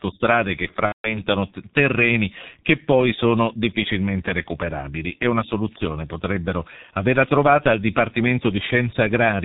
autostrade che frammentano t- terreni che poi sono difficilmente recuperabili e una soluzione potrebbero averla trovata al Dipartimento di Scienze Agrarie